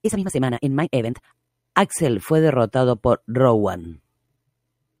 Esa misma semana en Main Event, Axel fue derrotado por Rowan.